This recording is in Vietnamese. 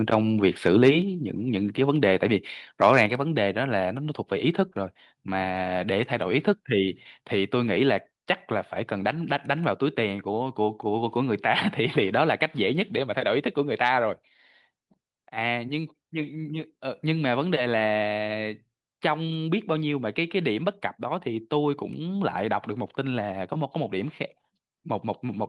trong việc xử lý những những cái vấn đề tại vì rõ ràng cái vấn đề đó là nó, nó thuộc về ý thức rồi mà để thay đổi ý thức thì thì tôi nghĩ là chắc là phải cần đánh đánh đánh vào túi tiền của của của của người ta thì thì đó là cách dễ nhất để mà thay đổi ý thức của người ta rồi. À nhưng nhưng nhưng ờ, nhưng mà vấn đề là trong biết bao nhiêu mà cái cái điểm bất cập đó thì tôi cũng lại đọc được một tin là có một có một điểm một một một một